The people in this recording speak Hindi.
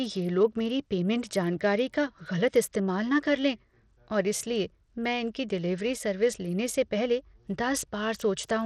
ये लोग मेरी पेमेंट जानकारी का गलत इस्तेमाल न कर लें और इसलिए मैं इनकी डिलीवरी सर्विस लेने से पहले दस बार सोचता